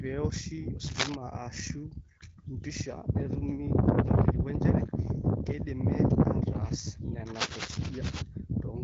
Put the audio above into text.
pee eoshi ositima aashu empisha netumi orkilikua njere keidimi aataas nena procedure